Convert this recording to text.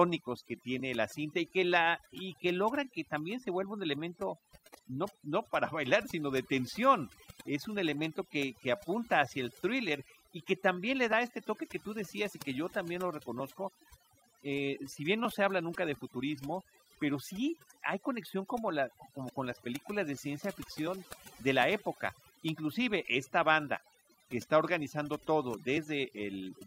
electrónicos que tiene la cinta y que, la, y que logran que también se vuelva un elemento no, no para bailar, sino de tensión. Es un elemento que, apunta hacia el thriller y que también le da este toque que tú decías y que yo también lo reconozco. Eh, si bien no se habla nunca de futurismo, pero sí hay conexión como, la, como con las películas de ciencia ficción de la época. Inclusive esta banda, que está organizando todo desde, el,